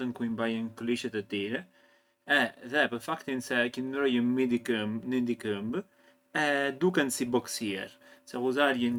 ku mbajën glishën e tyre edhe pë’ faktin se qëndrojën mbi dy këmb, në dy këmb e duken si boksier se ghuzarjën